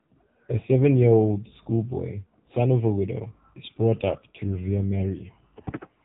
A seven-year-old school-boy, son of a widow, is brought up to revere Mary.